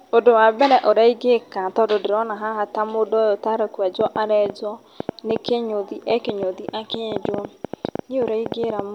ũndũ wa mbere ũrĩa ingĩka tondũ ndĩrona haha mũndũ ũyũ tarĩ kwenjwo arenjwo nĩ kĩnyũthi, e kĩnyũthi akĩenjwo. Niĩ ũrĩa ndĩngĩra